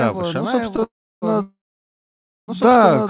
Савы Шанаева. Ну, собственно, да,